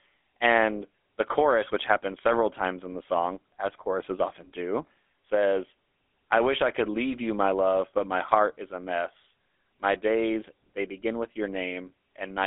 And the chorus, which happens several times in the song, as choruses often do, says, I wish I could leave you, my love, but my heart is a mess. My days, they begin with your name, and